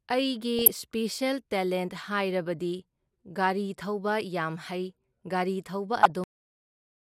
ꯑꯩꯒꯤ special talent ꯍꯥꯏꯔꯕꯗꯤ ꯒꯥꯔꯤ ꯊꯧꯕ ꯌꯥꯝ ꯍꯩ, ꯒꯥꯔꯤ ꯊꯧꯕ ꯑꯗꯨꯝ